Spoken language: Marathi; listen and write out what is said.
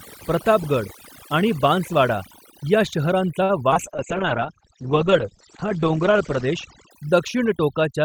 प्रतापगड आणि बांसवाडा ह्या शहरांचा वास असणारा वगड हा डोंगराळ प्रदेश, दक्षिणटोकाच्या